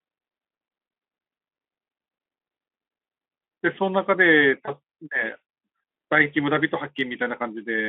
で、その中で、た、ね、第一村人発見みたいな感じ